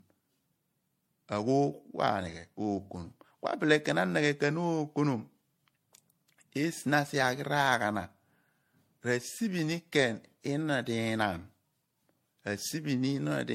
aghoogh ku anighe ken ookonom loor esi di na asighe nyodi aghi vaaghana r'asiphi ni ihnon